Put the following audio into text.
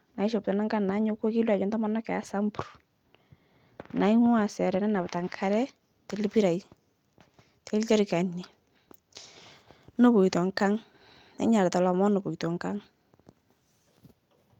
naishopito nankan nanyukuo kelio Ajo ntomonok esamburr, naing'ua sere nenapita nkare te lpirai te ljerikani, nopoito nkang', nenyarita lomon epoto nkang'